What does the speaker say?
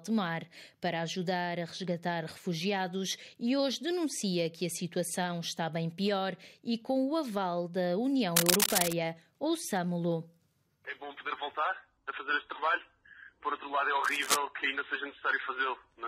alto mar para ajudar a resgatar refugiados e hoje denuncia que a situação está bem pior e com o aval da União Europeia. Ouçamo-lo. É bom poder voltar a fazer este trabalho. Por outro lado, é horrível que ainda seja necessário fazê-lo, não